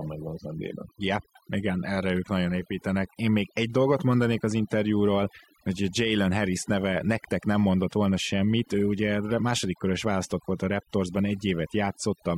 megvan az NBA-ben. Yep, igen, erre ők nagyon építenek. Én még egy dolgot mondanék az interjúról, hogy Jalen Harris neve nektek nem mondott volna semmit, ő ugye második körös választott volt a Raptorsban, egy évet játszotta,